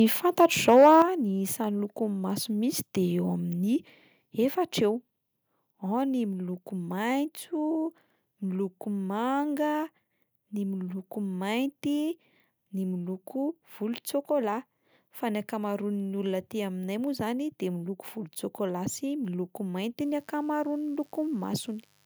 fantatro izao a, ny isan'ny lokon'ny maso misy de eo amin'ny efatra eo, ao ny miloko maitso, miloko manga, ny miloko mainty, ny miloko volon-tsôkôla, fa ny ankamaroan'ny olona aty aminay moa izany de miloko volo-tsôkôla sy miloko mainty ny ankamaroan'ny lokon'ny masony.